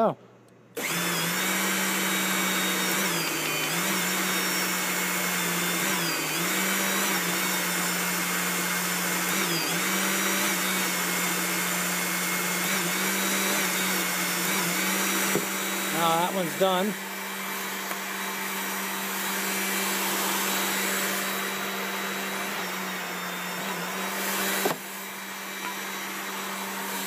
go. Uh, that one's done.